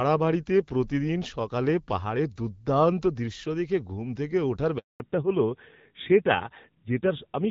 বাড়িতে প্রতিদিন সকালে পাহাড়ের দুর্দান্ত দৃশ্য দেখে ঘুম থেকে ওঠার ব্যাপারটা হল সেটা, যেটার আমি